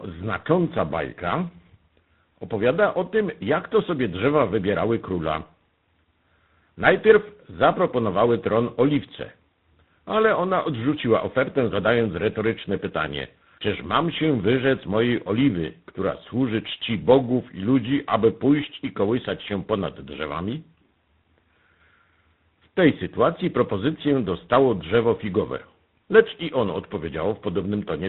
znacząca bajka opowiada o tym, jak to sobie drzewa wybierały króla. Najpierw zaproponowały tron oliwce, ale ona odrzuciła ofertę, zadając retoryczne pytanie – Czyż mam się wyrzec mojej oliwy, która służy czci bogów i ludzi, aby pójść i kołysać się ponad drzewami? W tej sytuacji propozycję dostało drzewo figowe, lecz i ono odpowiedziało w podobnym tonie